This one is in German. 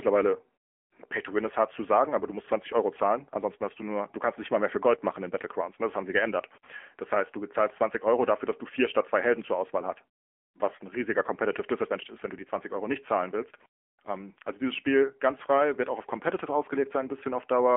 mittlerweile Pay to Win ist hart zu sagen, aber du musst 20 Euro zahlen. Ansonsten hast du nur, du kannst nicht mal mehr für Gold machen in Battlegrounds. Ne? Das haben sie geändert. Das heißt, du bezahlst 20 Euro dafür, dass du vier statt zwei Helden zur Auswahl hast. Was ein riesiger Competitive Disadvantage ist, wenn du die 20 Euro nicht zahlen willst. Ähm, also dieses Spiel ganz frei, wird auch auf Competitive ausgelegt sein, ein bisschen auf Dauer.